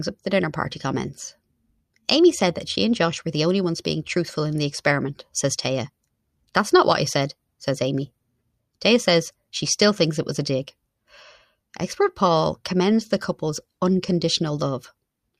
up the dinner party comments. Amy said that she and Josh were the only ones being truthful in the experiment, says Taya. That's not what I said, says Amy. Taya says she still thinks it was a dig. Expert Paul commends the couple's unconditional love.